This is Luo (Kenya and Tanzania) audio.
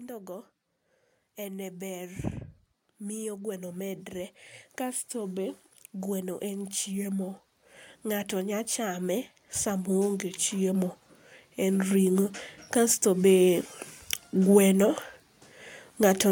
Nyithindogo en e ber, miyo gweno medre kasto be gweno en chiemo ng'ato nyalo chame sama oonge chiemo. En ring'o. Kasto be, gweno ng'ato